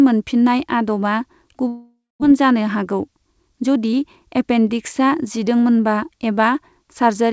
मोनफिननाय आदबआ गुबुन गुबुन जानो हागौ, जदि एपेन्डिक्सआ जिदोंमोनबा एबा सार्जारिनि